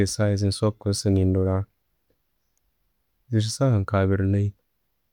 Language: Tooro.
esaaha zenkusobora kukozesa nendora ziri zaaha nka' abiiri naina.